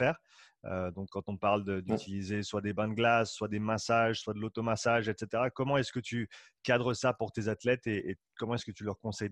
faire. Euh, donc, quand on parle d'utiliser soit des bains de glace, soit des massages, soit de l'automassage, etc., comment est-ce que tu cadres ça pour tes athlètes et, comment est-ce que tu leur conseilles